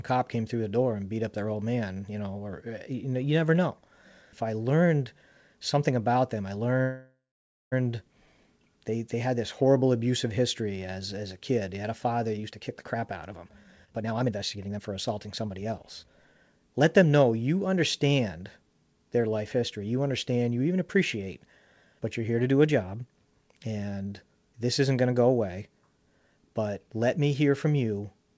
cop came through the door and beat up their old man, you know, or uh, you, know, you never know. If I learned something about them, I learned they they had this horrible abusive history as as a kid. They had a father who used to kick the crap out of them, but now I'm investigating them for assaulting somebody else. Let them know you understand their life history. You understand. You even appreciate. But you're here to do a job, and this isn't going to go away. But let me hear from you,